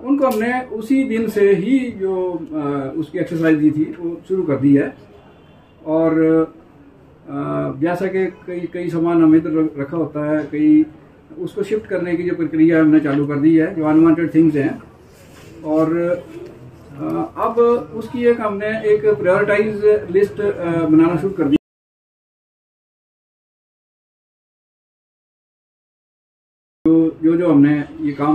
हमने उसी दिन से ही जो उसकी एक्सरसाइज दी थी वो शुरू कर दी है और जैसा कि कई कई सामान हमें तो रखा होता है कई उसको शिफ्ट करने की जो प्रक्रिया हमने चालू कर दी है जो अनवांटेड थिंग्स हैं और अब उसकी एक हमने एक प्रायोरिटाइज लिस्ट बनाना शुरू कर दी जो जो जो हमने ये काम